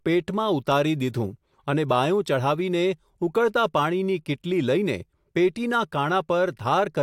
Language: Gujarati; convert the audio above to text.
પેટમાં ઉતારી દીધું, અને બાંયો ચઢાવીને ઊકળતા પાણીની કીટલી લઈને, પેટીના કાણા પર ધાર